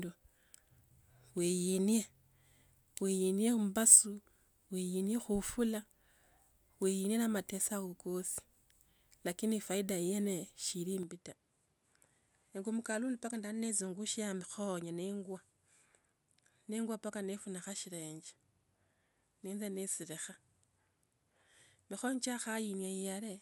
weinie weinie mbasu, weinie khufula, weinie na mateso ako kosi. Lakini faida yene eyo shili imbi ta. Nende mkalu mpaka ndali nizungushia mikhonye neingua, neingua mpaka nifunikha khashilenji, nenja neshirekha. Mikhoye shiakhainia yale.